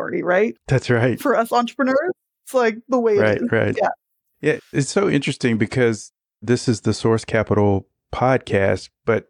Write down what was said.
right? That's right. For us entrepreneurs, it's like the way right, Right, Yeah. Yeah. It's so interesting because this is the Source Capital podcast, but